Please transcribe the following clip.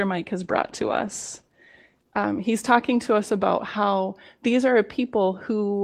Mike has brought to us. Um, he's talking to us about how these are a people who